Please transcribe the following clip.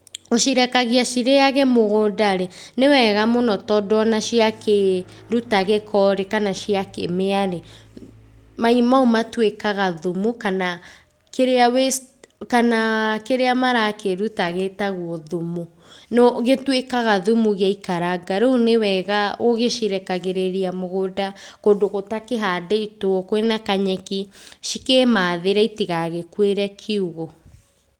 ũcirekagia cirĩage mũgũnda rĩ, nĩwega mũno tondũ ona ciakĩruta gĩko rĩ, kana cia kĩmĩa rĩ, mai mau matuĩkaga thumu, kana kĩrĩa kana kĩrĩa marakĩruta gĩtagwo thumu. Na gĩtuĩkaga thumu gĩaikaranga rĩu nĩwega ũgĩcirekagĩrĩria mũgũnda kũndũ gũtakĩhandĩtwo, kwĩna kanyeki, cikĩmathĩra citigagĩkuĩre kiugũ.